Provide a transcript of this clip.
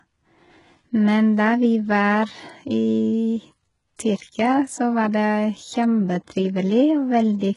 Men da vi var i Tyrkia, så var det kjempetrivelig og veldig